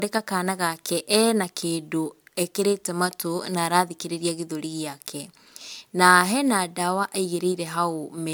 kana gake, ena kĩndũ ekĩrĩte matũ na arathikĩrĩria gĩthũri gĩake. Na hena ndawa aigĩrĩire hau